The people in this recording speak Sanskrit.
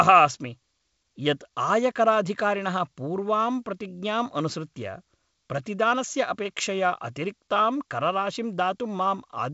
अस्मि यत् आयकराधिकारिणः पूर्वाम् प्रतिज्ञाम् अनुसृत्य प्रतिदानस्य अपेक्षया अतिरिक्तां करराशिं दातुं माम्